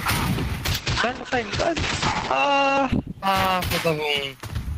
Dá-lhe o dá-lhe. Ah, ah, faltava um.